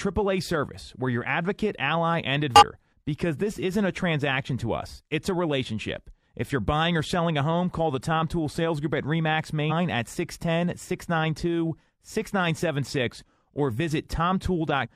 AAA service. We're your advocate, ally, and advisor because this isn't a transaction to us, it's a relationship. If you're buying or selling a home, call the Tom Toole Sales Group at REMAX main line at 610 692 6976 or visit tomtoole.com.